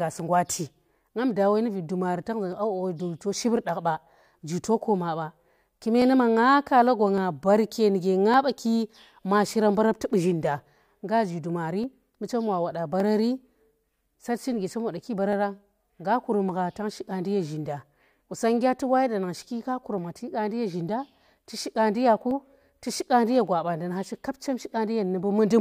ngasi ngwa ti ngam da woi nu rid dumari qusangi anje ji to shib rudakh ba ji to ko maa ba, kune nume nga kaala gwanga baarke nu ye nga baki ma shiran mbu rapti bu zhina nda ngaji dumari, mbu chem wa woda barari sarchi nuge chem wa woda bararang, nga kurum gha tang shi qaa ndi ye zhi nda. Qusonnggya tuk wa nang shiki qaandi ye zhin ndong, tu shi qaandi ya ku, tu shi qaandi ye gwa ba nda nu hachin ku nu mbu mundi